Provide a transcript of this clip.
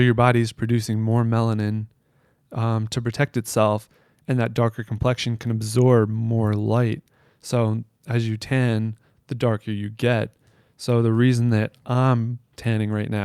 your body's producing more melanin um, to protect itself, and that darker complexion can absorb more light. So as you tan, the darker you get. So the reason that I'm tanning right now